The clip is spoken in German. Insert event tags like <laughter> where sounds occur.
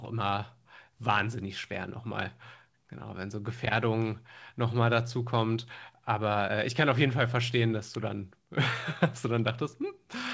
immer wahnsinnig schwer nochmal. Genau, wenn so Gefährdung nochmal dazu kommt. Aber äh, ich kann auf jeden Fall verstehen, dass du dann, <laughs> dass du dann dachtest, hm,